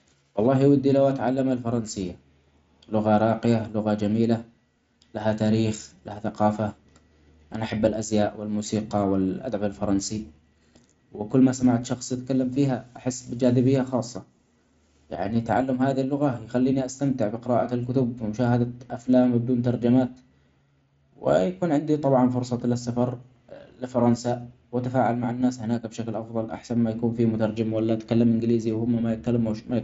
والله ودي لو أتعلم الفرنسي لغة راقية لغة جميلة لها تاريخ لها ثقافة أنا أحب الازياء والموسيقي والأدب الفرنسي، وكل ما سمعت شخص يتكلم فيها أحس بجاذبية خاصة. يعني تعلم هذه اللغة يخليني أستمتع بقراءة الكتب ومشاهدة أفلام بدون ترجمات وطبعا يكون عندي فرصة للسفر لفرنسا ، وأتفاعل مع الناس هناك بشكل أفظل أحسن ما يكون في مترجم ولا أتكلم إنجليزي وهم ميتكلموش-ميتكلموش